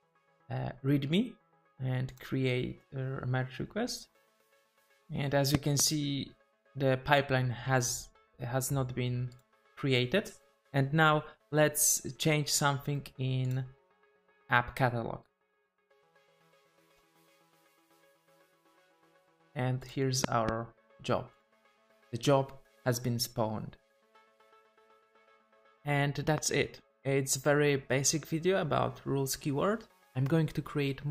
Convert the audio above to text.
uh, readme and create a merge request. And as you can see, the pipeline has, has not been created. And now let's change something in app catalog. and here's our job. The job has been spawned. And that's it. It's a very basic video about rules keyword. I'm going to create